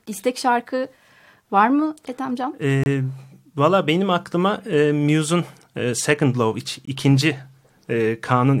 istek şarkı var mı Ethemcan? E, Valla benim aklıma e, Muse'un e, Second Love iç, ikinci e, Kaan'ın